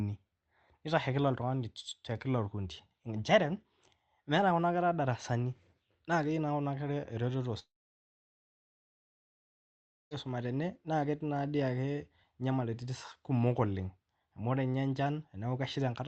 neitasho nkila ltungani te kila kikundi inchere meata kuna kerr darasani, naa keyeu naa kuna kerra rereto aisoma tene naa keti naa dei ake inyamaliritin kumok oleng, amu ore ninye inchan na kesha te nkata